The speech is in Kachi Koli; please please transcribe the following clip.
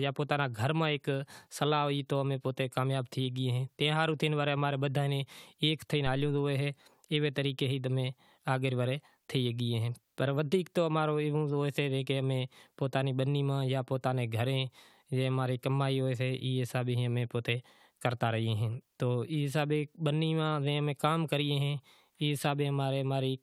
گھر ماں ایک ہلاواں تو کامیاب تھے گئی ای ماں تھے اماں بدہاں ہیک تھی ہلیو پنڑ ودھیک امارو ای سے کہ پوتا نی بنی ماں جاں پوتاں نی گھرے زے ماں رے کمائی ہاسے ای حساب اے بنی ماں جے ماں کام کری ایں ای حساب اے ماں رے